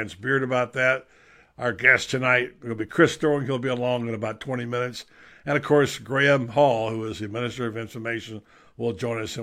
Beard about that. Our guest tonight will be Chris Thorne. He'll be along in about 20 minutes. And of course, Graham Hall, who is the Minister of Information, will join us and